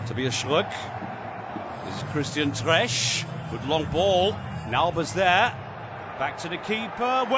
Tobias Schröck. This is Christian Träsch. Good long ball. Nalba's there. Back to the keeper.